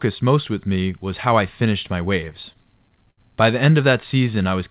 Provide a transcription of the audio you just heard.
most with me was how I finished my waves. By the end of that season, I was